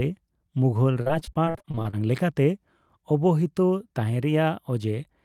ᱢᱩᱜᱷᱚᱞ ᱨᱟᱡᱽᱯᱟᱴ ᱢᱟᱨᱟᱝ ᱞᱮᱠᱟᱛᱮ ᱚᱵᱚᱦᱤᱛᱚ ᱛᱟᱸᱦᱮ ᱨᱮᱭᱟᱜ ᱚᱡᱮ